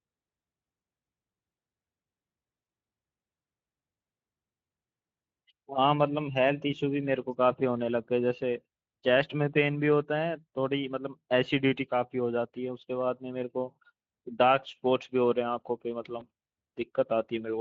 हाँ मतलब health issue भी मेरे को काफी होने लग गए जैसे चेस्ट में पेन भी होता है थोड़ी मतलब एसिडिटी काफी हो जाती है उसके बाद में मेरे को डार्क स्पॉट्स भी हो रहे हैं आंखों पे मतलब दिक्कत आती है मेरे को